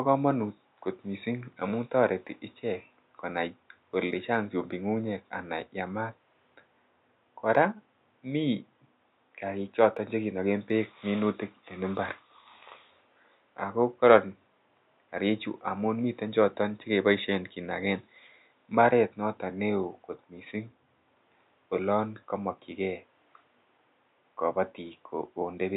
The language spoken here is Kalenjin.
komonut kot missing amun toreti ichek konai kole Chang chumbik ngungunyek ana yamat. Koraa mii karik choton che kinogen beek minutik en imbar ako koron karichu amun miten choton che kiboishen kinagen imbaret noton ne oo kot missing olon komokyigee kobotik konde